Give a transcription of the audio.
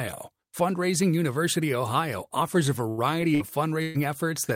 Fundraising University Ohio offers a variety of fundraising efforts that